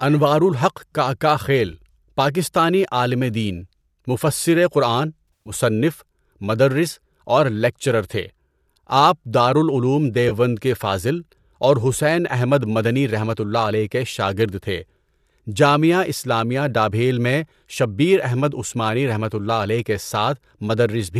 انوار الحق کاکاخیل پاکستانی عالم دین، مُفَسّرِ قرآن، مصنف، مدرس اور لیکچرر تھے۔ آپ دار العلوم دیوبند کے فاضل اور حسین احمد مدنی رحمۃ اللہ علیہ کے شاگرد تھے۔ جامعہ اسلامیہ ڈابھیل میں شبیر احمد عثمانی رحمۃ اللہ علیہ کے ساتھ مدرس بھی